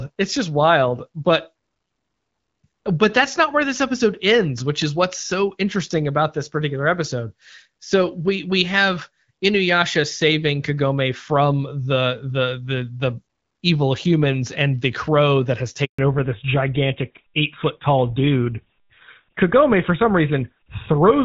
It's just wild. But but that's not where this episode ends, which is what's so interesting about this particular episode. So we we have Inuyasha saving Kagome from the the the the evil humans and the crow that has taken over this gigantic eight foot tall dude Kagome, for some reason, throws